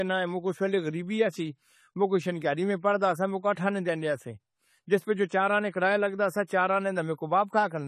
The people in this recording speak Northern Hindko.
کہنا اے کے اس ویلے غریبی آ سی۔ موں کوئی شنکیاری تے پڑھدا ساں میرے کولوں اٹھننے دینے آ سے۔ جس وچ دو چار آنے کرایا لگدا سا، چار آنے نا میں کباب کھا